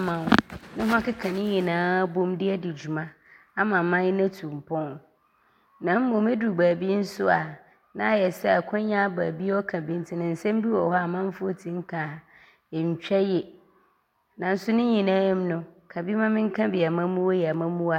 ama wo ne woakeka ne nyinaa abom de adi dwuma ama man no atu mpɔn na mmom ɔduru baabi so a ne aayɛ sɛ akwanya aba a biaa ɔɔka bi nti no nsɛm bi wɔ hɔ a ɔmanfoɔ tim ka a, ɔntwa yie nso ne nyinaa mu no, ka bi ma menka bi amammuo yɛ amammuo a